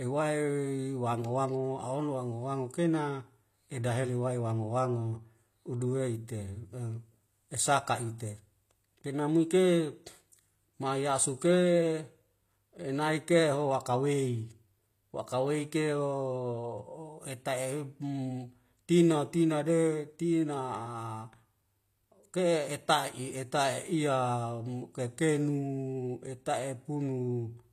ewae wango wango ahono wango wango kenya edahe lewai wango wango uduwei te ehu esaka iutet. penaimuk ke mayasuke enaike ho wakawaei wakawei ke'o o eta eib mu tina tina de tina a keh eta'i eta;i iya mu' kai kenu eta'e punu